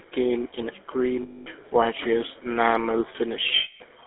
came in a cream vitreous enamel finish.